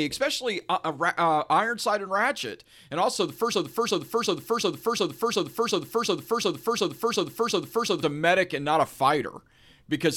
Especially uh, uh, uh Ironhide and Ratchet. And also, the first a medic and not a fighter because